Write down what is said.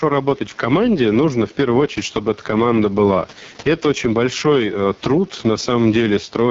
работать в команде, нужно в первую очередь, чтобы эта команда была. это очень большой э, труд, на самом деле, строить